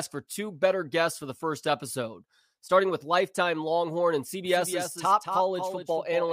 for two better guests for the first episode starting with lifetime Longhorn and CBS's top college football analyst,